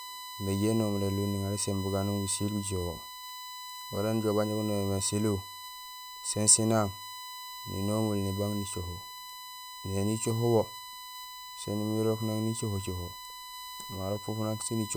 nijé inomul éluw niŋaar iséét buganoom gusiil jicoho, wala nijoow baan inja gunoméén mé siluw sén sinaaŋ, ninomul nibang nicoho. Néni icoho bo sén imiir irok nang nicoho coho marok fofunaak sén